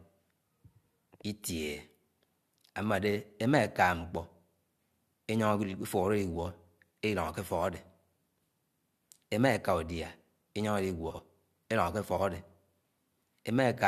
itie. Ammode émá éka. nkpọ eñyọnọ enung efulo eguo elilóngo ké efọk ade emaka udia éngoño eligúo élõñgo ké efọk ade. Emáká